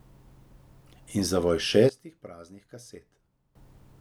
In zavoj šestih praznih kaset.